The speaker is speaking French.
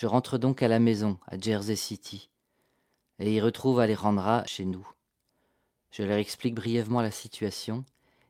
rentre donc à la maison, à Jersey City et y retrouve Alejandra chez nous. Je leur explique brièvement la situation